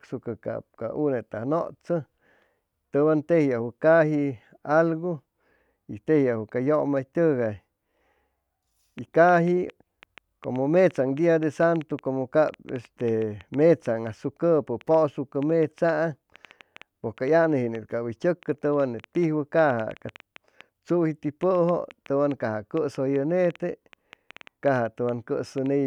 tzʉcsucʉ cap ca unetʉgais hʉy nʉtzʉ tʉwan tejiajwʉ caji algu tejiajwʉ ca yʉmaytʉgay caji como metzaaŋ dia de santu cʉmʉ cap te metzan asucʉpʉ pʉʉsucʉ metzaaŋ pʉj cay han ʉyge cap hʉy tzʉcʉ tʉwan ney tijwʉ caja ca tzujitipʉjʉ tʉwan caja cʉsʉyʉ nete caja tʉwa cʉsʉ